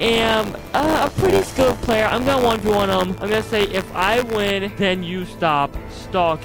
am uh, a pretty skilled player. I'm going to 1v1 them. I'm going to say if I win, then you stop stalking